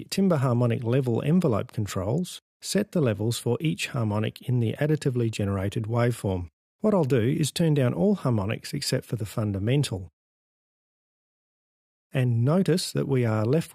timbre harmonic level envelope controls set the levels for each harmonic in the additively generated waveform. What I'll do is turn down all harmonics except for the fundamental. And notice that we are left